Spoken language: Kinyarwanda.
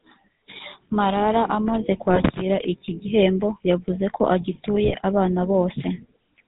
malala amaze kwakira iki gihembo yavuze ko agituye abana bose